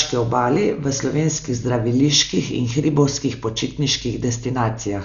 obali, v slovenskih zdraviliških in hribovskih počitniških destinacijah.